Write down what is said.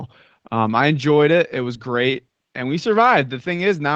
Um, I enjoyed it. It was great, and we survived. The thing is, now